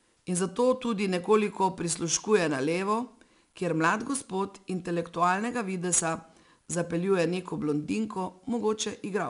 in zato tudi nekoliko prisluškuje na levo, kjer mlad gospod intelektualnega videza zapeljuje neko blondinko, mogoče